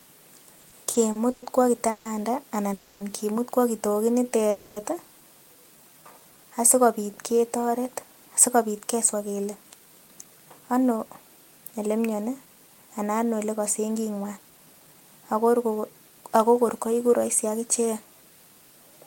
kimut kwo kitanda anan kimut kwo kitokit nitet asikobit ketoret, sikobit keswa kele ano ele miani anan ano ole kosen king'wan ago kor koigu rahisi ak ichek